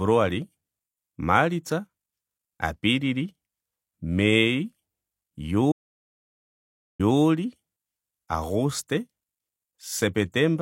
Februali. Maalitsa. Apilili. May june. July. Auguste. Sepetemba.